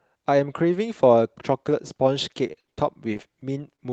I am craving for a Chocolate Sponge Cake Topped with Mint